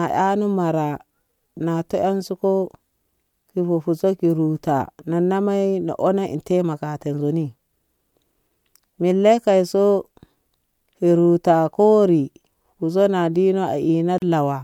ano mara na ta'ensuko ki bo fu se ki ruta nan na mai na ono in taimaka to nzuni milla kaiso ruta kori nzona dina a ina lawa